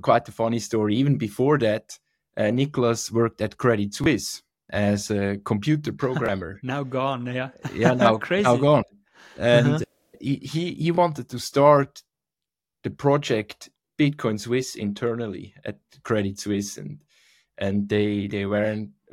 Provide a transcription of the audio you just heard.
quite a funny story. Even before that, uh, Nicholas worked at Credit Suisse as a computer programmer. now gone, yeah. Yeah, now crazy. Now gone. And uh-huh. he, he, he wanted to start the project Bitcoin Suisse internally at Credit Suisse and and they they weren't a